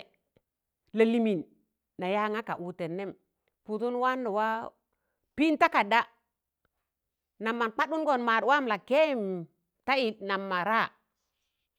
lalịịmịn na yaan gaka wụten nem pụụdụn waan nọ wa pịịn takarda, nam mọn kwadụṇọn maad wam lakeyịm ta yị nam mara,